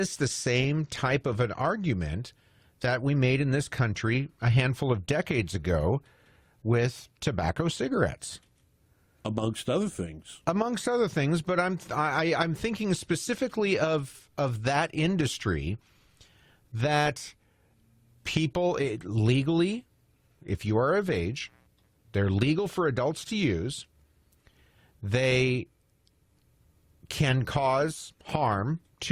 this the same type of an argument that we made in this country a handful of decades ago with tobacco cigarettes? Amongst other things, amongst other things, but I'm I, I'm thinking specifically of of that industry that people it, eh, legally, if you are of age, they're legal for adults to use. They can cause harm to